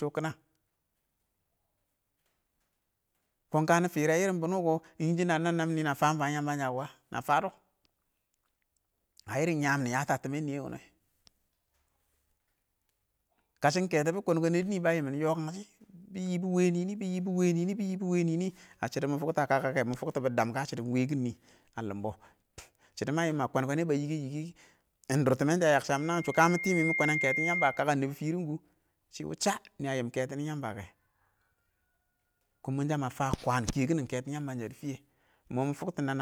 shɔ kənə, kɔ kə ɪng nə fɪrɪ ɪng ɪrɪn bɪnʊ kɔ, yɪn shɪn nənɪ ɪng nɪ nə fam fam yəmbən sə kʊwə? na fədɔ ə ɪrɪn nyəm nɪ ya tɔ a tɪmɛnɪyɛ wɪnɛ, kəshɪ kɛtɔ bɪ kwən kwənɛ dɪ nɪ bə yɪmɪn yɔkəng shɪ bɪ yɪ bɪ wɛ nɪ nɪ bɪ yɪ bɪ wɛ nɪ nɪ,ə shɪdɔ mə fʊkttə kəkə kɛ bɪ dəm kə shɪdo wɛ kɪn nɪ a lɪmbɔ, shɪdo mə yɪɪm mə kwən-kwənɛ bə yɪkɛ-yɪkɛ nɪ kɪ ɪng dʊr tɪmɛn shɛ ə yəng shəm nəən shʊ kə mɪ tɪ mɪ mɪ kwənɛn keton yəmbə a kəkən nɪbɪ fɪrɪn kʊ, shɪ wʊ shə nɪ ə yɪm kɛtɔn ɪng yəmbə kɛ, kʊn ɪng mɔ shə mə fə kwən kɛkɪn kɛtɪn yəmbə shə dɪ fɪyɛ, ɪng mɔ mʊ fʊkto nə